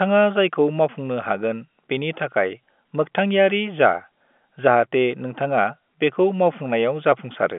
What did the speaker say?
नोंथाङा जायखौ मावफुंनो हागोन बेनि थाखाय मोख्थांयारि जा जाहते नोंथाङा बेखौ मावफुंनायाव जाफुंसारो।